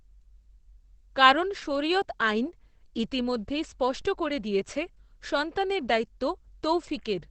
কারণ শরিয়ত আইন ইতিমধ্যেই স্পষ্ট করে দিয়েছে, সন্তানের দায়িত্ব, তৌফিকের